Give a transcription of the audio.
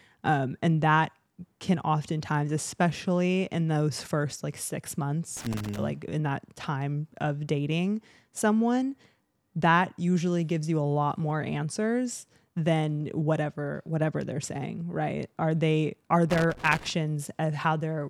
um, and that can oftentimes especially in those first like six months mm-hmm. like in that time of dating someone that usually gives you a lot more answers than whatever whatever they're saying right are they are their actions and how they're